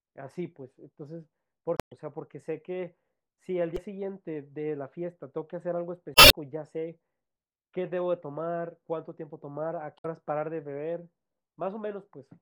Así pues, entonces, ¿por o sea, porque sé que si al siguiente de la fiesta tengo que hacer algo específico, ya sé qué debo de tomar, cuánto tiempo tomar, a horas parar de beber, más o menos, pues, o